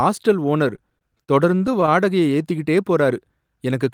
hostel owner தொடர்ந்து வாடகையை ஏத்திக்கிட்டே போறாரு, எனக்கு